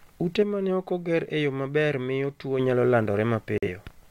Ute ma ne ok oger e yo maber miyo tuwo nyalo landore mapiyo.